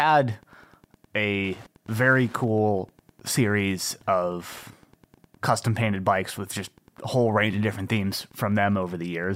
had a very cool series of custom painted bikes with just a whole range of different themes from them over the years